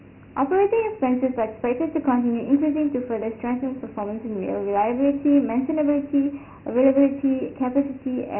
operating expenses are expected to continue increasing to further strengthen performance in rail reliability maintainability availability capacity